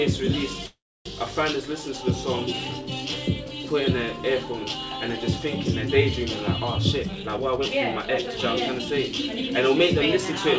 it's released, a fan is listening to the song, putting their earphones and they're just thinking, they're daydreaming like, oh shit, like what I went through my ex, do you know what I'm trying to say? And it'll make them listen to